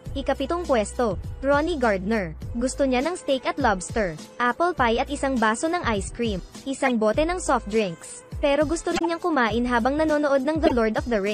Ikapitong pwesto, Ronnie Gardner. Gusto niya ng steak at lobster, apple pie at isang baso ng ice cream, isang bote ng soft drinks. Pero gusto rin niyang kumain habang nanonood ng The Lord of the